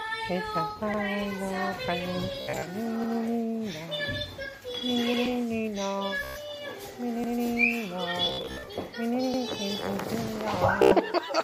It's a final friend Nina. Nina. Nina. Nina. Nina. Nina.